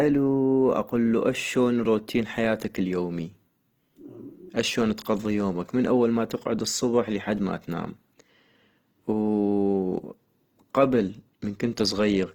اسألوو اقلو اشون روتين حياتك اليومي؟ اشون تقضي يومك من اول ماتقعد الصبح لحد ما تنام ؟- ووقبل من كنت صغيغ